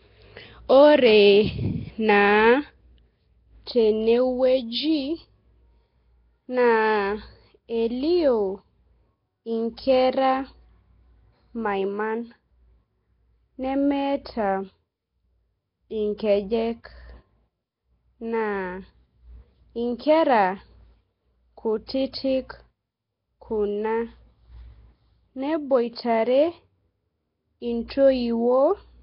Ore naa teneweji naa elio inkera maiman nemeeta inkejek naa inkeran kutitik kuna neboitare intowuo